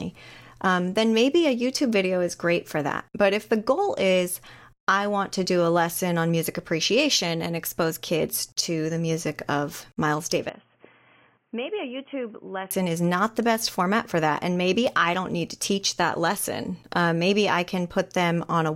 um, then maybe a YouTube video is great for that. But if the goal is I want to do a lesson on music appreciation and expose kids to the music of Miles Davis, maybe a YouTube lesson is not the best format for that. And maybe I don't need to teach that lesson. Uh, maybe I can put them on a